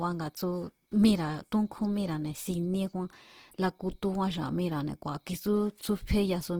nga tsú, míra̱ túnkjún míra̱ne̱ siníé kjúán, lákútú kjúan xi a̱míra̱ene̱, kua̱ kuisú tsúféyasu